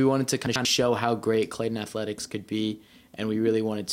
wanted to kind of show how great Clayton athletics could be, and we really wanted